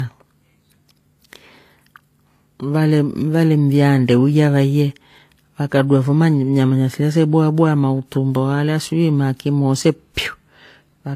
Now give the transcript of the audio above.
valem- valemvyaa ndeu iya vaiye vakadua fo manyama nyama silya se bwaa bwaa mautumbo alya sijui maki moose piyuu!